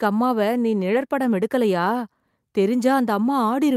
அம்மாவ நீ நிழற்படம் எடுக்கலயா, தெரிஞ்சா அந்த அம்மா ஆடிருமே.